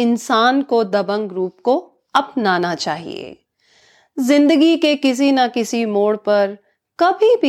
इंसान को दबंग रूप को अपनाना चाहिए जिंदगी के किसी ना किसी मोड़ पर कभी भी